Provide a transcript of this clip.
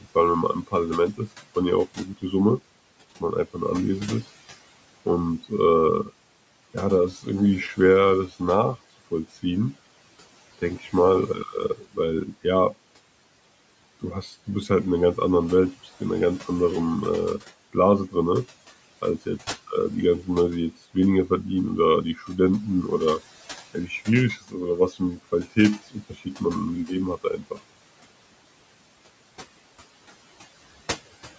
vor allem, wenn man im Parlament ist, kriegt man ja auch eine gute Summe, dass man einfach nur anwesend ist. Und, äh, ja, da ist es irgendwie schwer, das nachzuvollziehen, denke ich mal, äh, weil ja du hast, du bist halt in einer ganz anderen Welt, du bist in einer ganz anderen äh, Blase drinne, als jetzt äh, die ganzen Leute, die jetzt weniger verdienen oder die Studenten oder ja, wie schwierig es ist oder was für einen Qualitätsunterschied man im Leben hat einfach.